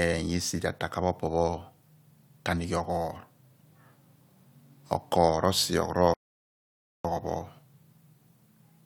eteeny mem d ataka pho m'anighe oghoor, okoor osighigh roogho pho